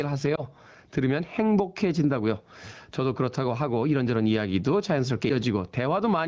하세요. 들으면 행복해진다고요. 저도 그렇다고 하고 이런저런 이야기도 자연스럽게 이어지고 대화도 많이